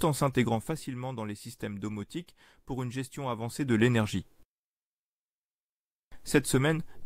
en s'intégrant facilement dans les systèmes domotiques pour une gestion avancée de l'énergie. Cette semaine,